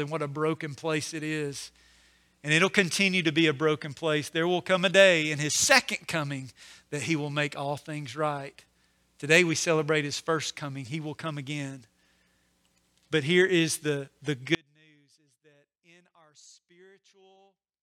and what a broken place it is. And it'll continue to be a broken place. There will come a day in his second coming that he will make all things right. Today we celebrate his first coming. He will come again. But here is the, the good